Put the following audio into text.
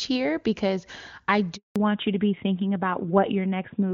here because I do want you to be thinking about what your next move